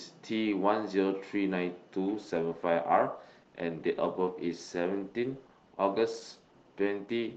T one Zero three nine two seven five R and Date of birth IS seventeen August twenty